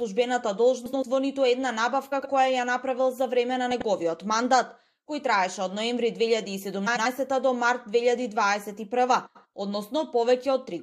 службената должност во ниту една набавка која ја направил за време на неговиот мандат, кој траеше од ноември 2017 до март 2021 односно повеќе од 3